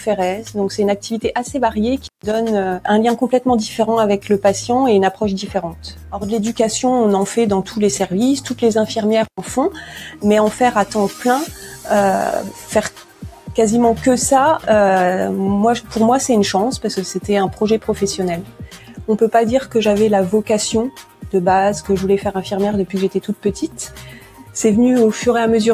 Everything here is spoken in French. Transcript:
réophérèse. Donc c'est une activité assez variée donne un lien complètement différent avec le patient et une approche différente. Or de l'éducation on en fait dans tous les services, toutes les infirmières font, mais en faire à temps plein, faire quasiment que ça, euh, moi, pour moi c'est une chance parce que c'était un projet professionnel. On ne peut pas dire que j'avais la vocation de base, que je voulais faire infirmière depuis que j'étais toute petite. C'est venu au fur et à mesure